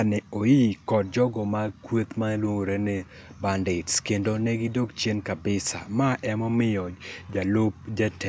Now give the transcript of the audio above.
kane oi kod kueth mag jogo maluongore ni bandits kendo ne gidok chien kabisa. Ma emomiyo jalup jatend